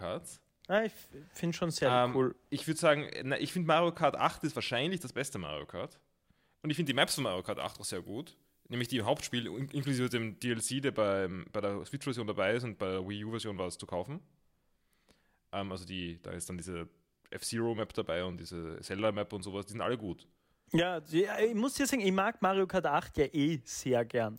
Karts. Ja, ich finde schon sehr ähm, cool. Ich würde sagen, na, ich finde Mario Kart 8 ist wahrscheinlich das beste Mario Kart. Und ich finde die Maps von Mario Kart 8 auch sehr gut. Nämlich die im Hauptspiel, inklusive dem DLC, der bei, bei der Switch-Version dabei ist und bei der Wii U-Version war es zu kaufen. Ähm, also die, da ist dann diese F-Zero-Map dabei und diese Zelda-Map und sowas, die sind alle gut. Ja, äh, ich muss dir sagen, ich mag Mario Kart 8 ja eh sehr gern.